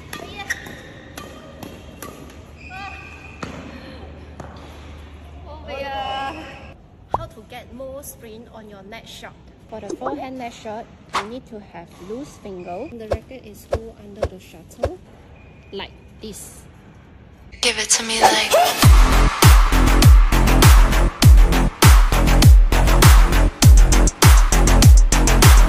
Oh, oh, how to get more spin on your net shot. For the forehand net shot, you need to have loose finger. The racket is full under the shuttle, like this. Give it to me like...